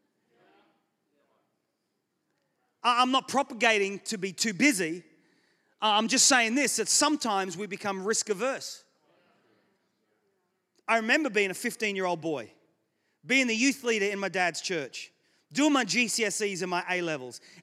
I'm not propagating to be too busy. Uh, I'm just saying this that sometimes we become risk averse. I remember being a 15 year old boy, being the youth leader in my dad's church, doing my GCSEs and my A levels,